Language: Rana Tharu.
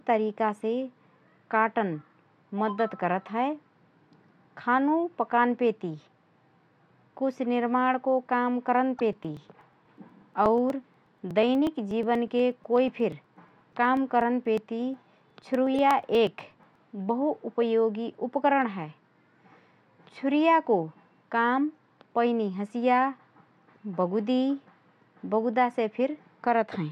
तरिकासे काटन मद्दत करत हए । खानु पकानपेति, कुछ निर्माणको काम करनपेति और दैनिक जीवनके कोइ फिर काम करनपेति छुरिया एक बहुउपयोगी उपकरण हए । छुरियाको काम पैनि हँसिया, बगुदी, बगुदासे फिर करत हएँ